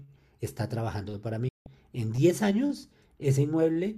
está trabajando para mí. En 10 años, ese inmueble